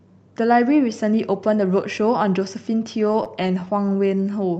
the library recently opended a roadshow on Josephine Teo and Huang Wenhong